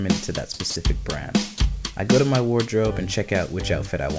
committed to that specific brand. I go to my wardrobe and check out which outfit I